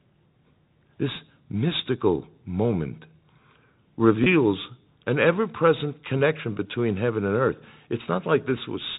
this mystical moment reveals an ever-present connection between heaven and earth. It's not like this was